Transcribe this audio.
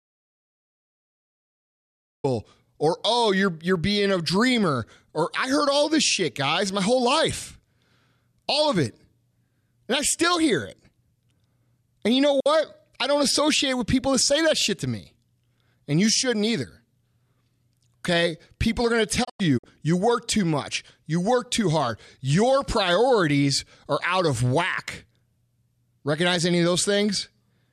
unreasonable, or oh, you're, you're being a dreamer. Or I heard all this shit, guys, my whole life. All of it. And I still hear it. And you know what? I don't associate with people that say that shit to me and you shouldn't either. Okay? People are going to tell you you work too much, you work too hard, your priorities are out of whack. Recognize any of those things?